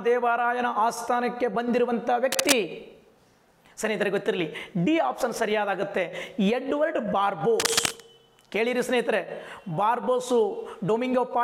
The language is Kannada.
ದೇವರಾಯನ ಆಸ್ಥಾನಕ್ಕೆ ಬಂದಿರುವಂಥ ವ್ಯಕ್ತಿ ಸ್ನೇಹಿತರೆ ಗೊತ್ತಿರಲಿ ಡಿ ಆಪ್ಷನ್ ಸರಿಯಾದಾಗುತ್ತೆ ಎಡ್ವರ್ಡ್ ಬಾರ್ಬೋಸ್ ಕೇಳಿರಿ ಸ್ನೇಹಿತರೆ ಬಾರ್ಬೋಸು ಡೊಮಿಂಗೋ